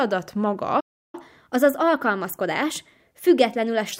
feladat maga, az az alkalmazkodás, függetlenül a